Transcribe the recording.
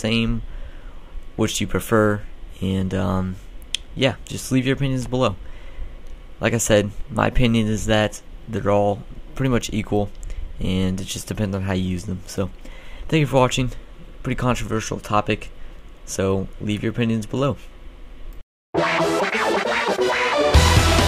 same? Which do you prefer? And um, yeah, just leave your opinions below. Like I said, my opinion is that they're all pretty much equal, and it just depends on how you use them. So, thank you for watching. Pretty controversial topic. So leave your opinions below.